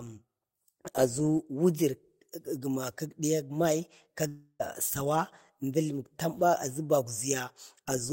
aʒu wujər gəma kak diyak mai, gəma sawa, ʒmda ajləmi tamba aʒu bagwa ʒiya, aʒu